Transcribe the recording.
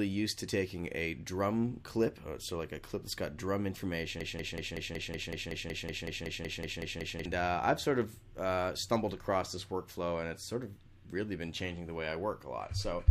used to taking a drum clip, uh, so like a clip that's got drum information uh, I've sort of uh, stumbled across this workflow and it's sort of really been changing the way I work a lot. So